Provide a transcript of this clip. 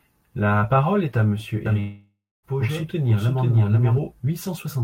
La parole est à Monsieur Éric pour soutenir l’amendement numéro huit cent